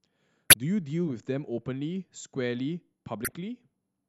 do you deal with them openly squarely publicly